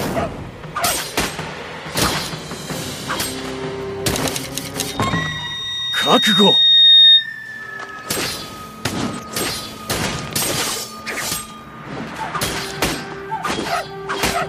覚悟